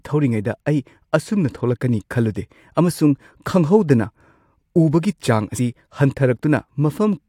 ꯊꯧꯔꯤꯉꯩꯗ ꯑꯩ ꯑꯁꯨꯝꯅ ꯊꯣꯛꯂꯛꯅꯤ ꯈꯜꯂꯨꯗꯦ ꯑꯃꯁꯨꯡ ꯈꯪꯍꯧꯗꯅ ꯎꯕꯒꯤ ꯆꯥꯡ ꯑꯁꯤ ꯍꯟꯊꯔꯛꯇꯨꯅ ꯃꯐꯝ